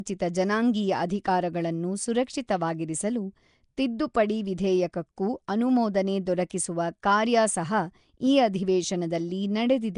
ಜನಾಂಗೀಯ ಅಧಿಕಾರಗಳನ್ನು ಸುರಕ್ಷಿತವಾಗಿರಿಸಲು ತಿದ್ದುಪಡಿ ವಿಧೇಯಕಕ್ಕೂ ಅನುಮೋದನೆ ದೊರಕಿಸುವ ಕಾರ್ಯ ಸಹ ಈ ಅಧಿವೇಶನದಲ್ಲಿ ನಡೆದಿದೆ.